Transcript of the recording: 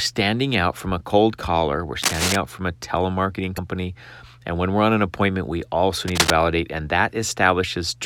standing out from a cold caller, we're standing out from a telemarketing company, and when we're on an appointment, we also need to validate, and that establishes